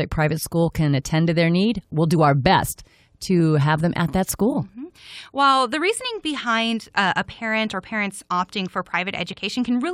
private school can attend to their need, we'll do our best to have them at that school. Mm-hmm. the reasoning behind uh, a parent or parents opting for private education can